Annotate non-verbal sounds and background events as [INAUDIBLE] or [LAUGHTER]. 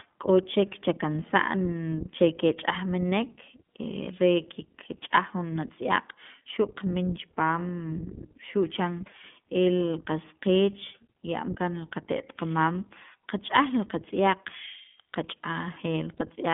k'o chek chkansa'n che kech'ajmenek [HESITATION] re kikch'aj jun azt'yaq xu' qamin chipaam xu' chan el qas qeech ya'm kaan qate't qamam qach'aj li qatz'yaq qach'aj [HESITATION] li qatz'ay